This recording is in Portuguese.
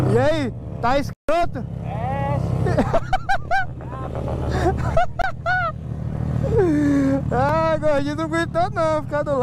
doidinho não aguentou não ficar do